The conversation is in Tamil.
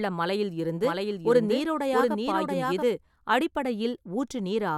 மலையில் இருந்து ஒரு நீரோடையாகப் பாயும் இது அடிப்படையில் ஊற்று நீர்